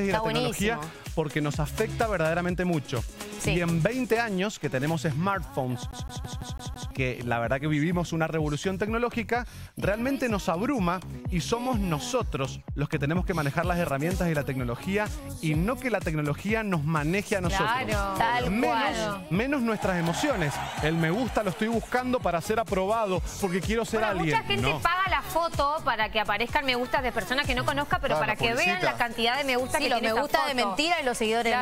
y de la tecnología porque nos afecta verdaderamente mucho. Y en 20 años que tenemos smartphones que la verdad que vivimos una revolución tecnológica, realmente nos abruma y somos nosotros los que tenemos que manejar las herramientas y la tecnología y no que la tecnología nos maneje a nosotros. Claro, tal menos, cual. menos nuestras emociones. El me gusta lo estoy buscando para ser aprobado porque quiero ser bueno, alguien. Mucha gente paga la foto para que aparezcan me gustas de personas que no conozca, pero para que vean la cantidad de me gusta sí, que los me gusta de mentira y los seguidores de